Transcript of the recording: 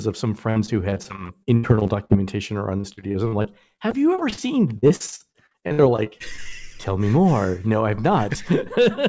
of some friends who had some internal documentation around the studios, and I'm like, "Have you ever seen this?" And they're like, "Tell me more." No, I've not.